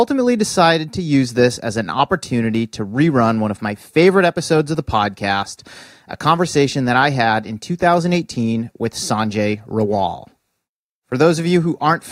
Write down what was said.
ultimately decided to use this as an opportunity to rerun one of my favorite episodes of the podcast a conversation that I had in 2018 with Sanjay Rawal. For those of you who aren't